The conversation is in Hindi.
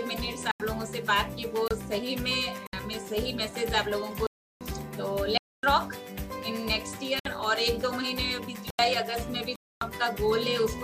मिनट्स आप लोगों से बात की वो सही में मैं सही मैसेज आप लोगों को तो रॉक इन नेक्स्ट ईयर और एक दो महीने अभी जुलाई अगस्त में भी आपका गोल है उसको